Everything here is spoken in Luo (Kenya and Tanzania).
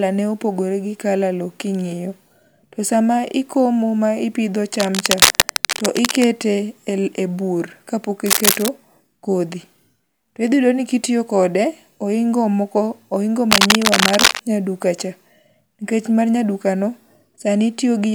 kalane opogore gi kala lo king'iyo to sama ikomo ma ipidho cham cha, to ikete e bur kapok iketo kodhi. To idhiyudo ni kitiyo kode, oingo manyiwa mar nyaduka cha nkech mar nyadukano sani tiyo gi